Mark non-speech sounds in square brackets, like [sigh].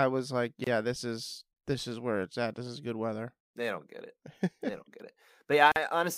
was like, yeah, this is this is where it's at. This is good weather. They don't get it. they [laughs] don't get it. But yeah, I, honestly,